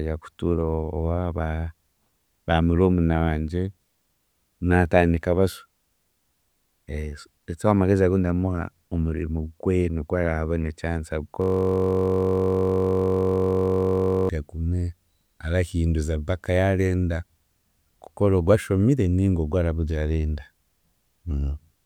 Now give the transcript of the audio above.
kutuura owabamurumuna wangye, naatandika baso, so amagezi agu ndamuha omurimo gwena ogu araabone chance agukore agume arahinduza mpaka yaarenda kukora ogu ashomire ninga ogwarahurira arenda